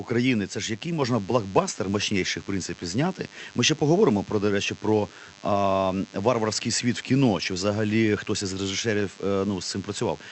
України. Це ж який можна блокбастер мощніший, в принципі, зняти. Ми ще поговоримо про до речі, про а, варварський світ в кіно, чи взагалі хтось із режисерів е, ну, з цим працював.